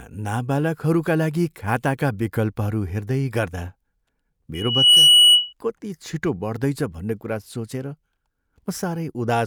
नाबालखहरूका लागि खाताका विकल्पहरू हेर्दैगर्दा मेरो बच्चा कति छिटो बढ्दैछ भन्ने कुरा सोचेर म सारै उदास